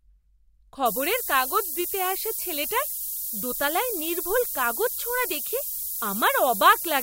খবরের কাগজ দিতে আসা ছেলেটার দোতলায় নির্ভুল কাগজ ছোঁড়া দেখে আমার অবাক